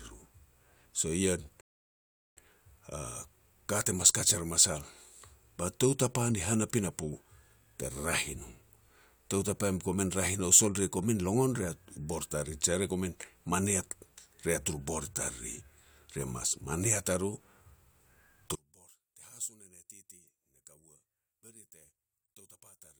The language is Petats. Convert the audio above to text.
So ien a ka te mas kat er a masal ba tou tapa ni han a pinapo te raeh i no. Tou tapa e komin raeh i nou sol ri komin longon ria bor tariru, je ri komin maniat ria turu bor tariri. Ri mas maniet a ro turu bor te haso nene titi ne kaua, be ri te, tou tapa tariri